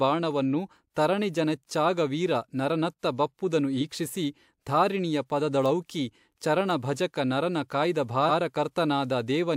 ಫಣಿಪಬಾಣವನ್ನು ತರಣಿಜನೆಚ್ಚಾಗವೀರ ನರನತ್ತ ಬಪ್ಪುದನ್ನು ಈಕ್ಷಿಸಿ ಧಾರಿಣಿಯ ಪದದೊಳೌಕಿ ಚರಣಭಜಕ ನರನ ಕಾಯ್ದಭಾರಕರ್ತನಾದ